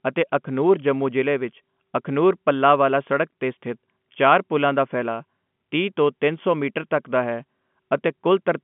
ਅਤੇ ਅਖਨੂਰ ਜੰਮੂ ਜ਼ਿਲ੍ਹੇ ਵਿੱਚ ਅਖਨੂਰ ਪੱਲਾਂਵਾਲਾ ਸੜਕ 'ਤੇ ਸਥਿਤ ਚਾਰ ਪੁਲ਼ਾਂ ਦਾ ਫੈਲਾਅ ਤੀਹ ਤੋਂ ਤਿੰਨ ਸੌ ਮੀਟਰ ਤੱਕ ਦਾ ਹੈ, ਅਤੇ ਕੁੱਲ